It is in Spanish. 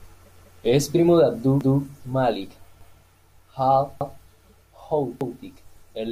Es primo de Abdul-Malik al-Houthi, el